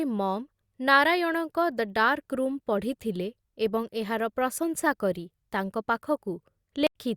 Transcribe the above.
Maugham, ନାରାୟଣଙ୍କ 'The Dark Room' ପଢ଼ିଥିଲେ ଏବଂ ଏହାର ପ୍ରଶଂସା କରି ତାଙ୍କ ପାଖକୁ ଲେଖିଥିଲେ